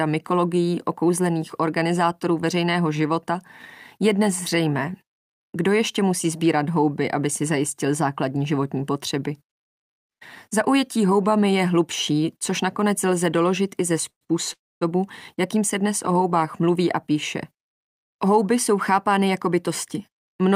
mykologií okouzlených organizátorů veřejného života, je dnes zřejmé. Kdo ještě musí sbírat houby, aby si zajistil základní životní potřeby? Zaujetí houbami je hlubší, což nakonec lze doložit i ze způsobu, jakým se dnes o houbách mluví a píše. Houby jsou chápány jako bytosti.